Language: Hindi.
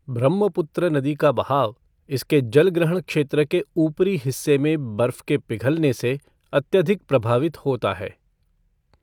ब्रह्मपुत्र नदी का बहाव इसके जलग्रहण क्षेत्र के ऊपरी हिस्से में बर्फ के पिघलने से अत्यधिक प्रभावित होता है।